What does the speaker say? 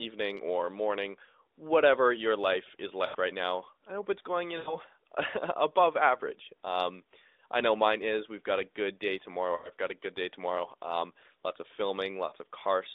evening, or morning, whatever your life is like right now. I hope it's going, you know, above average. Um, I know mine is. We've got a good day tomorrow. I've got a good day tomorrow. Um, lots of filming, lots of car